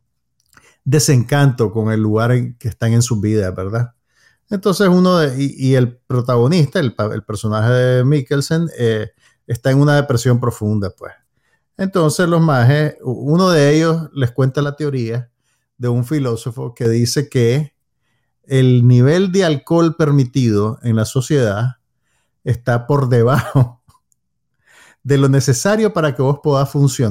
desencanto con el lugar que están en su vida, ¿verdad? Entonces uno de, y, el protagonista, el, personaje de Mikkelsen, eh, está en una depresión profunda, pues. Entonces los mages, uno de ellos les cuenta la teoría de un filósofo que dice que el nivel de alcohol permitido en la sociedad está por debajo de lo necesario para que vos puedas funcionar.